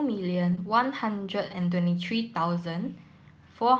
million one hundred and twenty three thousand four